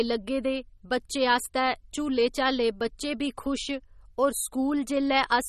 लग्गे दे बच्चे आस्तै झूले झाले बच्चे बी खुश होर स्कूल जेल्लै अस